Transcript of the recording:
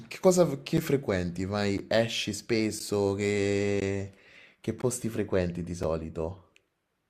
che cosa che frequenti? Vai, esci spesso, che, che posti frequenti di solito